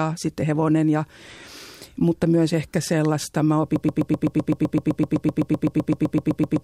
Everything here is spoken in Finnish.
ja sitten hevonen ja mutta myös ehkä sellaista, mä opin